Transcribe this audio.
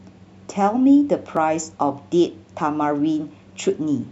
tell me the price of Date Tamarind Chutney